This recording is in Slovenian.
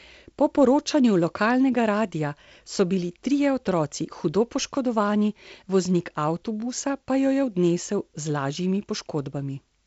Po poročanju lokalnega radia so bili trije otroci hudo poškodovani, voznik avtobusa pa jo je odnesel z lažjimi poškodbami.